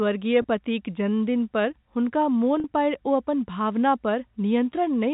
स्वर्गीय पतिक जनमदिन पर हुनका मोन पाड़ि ओ अपन भावना पर नियन्त्रण नहि